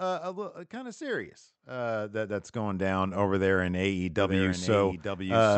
uh, a little uh, kind of serious uh, that that's going down over there in AEW. So uh,